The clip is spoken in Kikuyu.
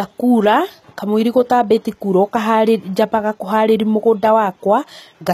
kura, kamũira gũtambĩti kura ũkaharĩ, nyambaga kũharĩria mũgũnda wakwa,